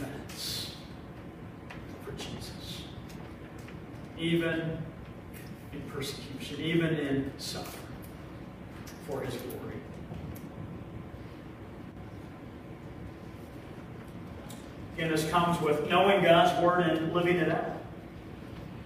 defense for Jesus, even even in suffering for his glory. Again, this comes with knowing God's word and living it out.